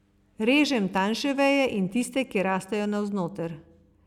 Režem tanjše veje in tiste, ki rastejo navznoter.